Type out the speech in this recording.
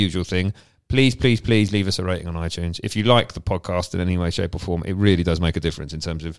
usual thing. Please, please, please leave us a rating on iTunes. If you like the podcast in any way, shape, or form, it really does make a difference in terms of